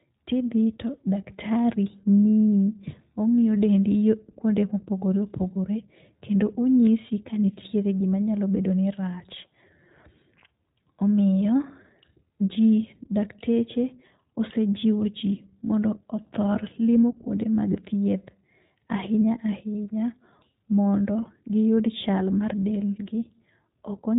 tidhi to daktari ng'iyi. Ong'iyo dendi yo kuonde mopogore opogore, kendo onyisi ka nitiere gima nyalo bedo ni rach. Omiyo ji dakteche ose jiwo ji mondo othor limo kuonde mag thieth, ahinya ahinya mondo giyud chal mar del gi. Okonego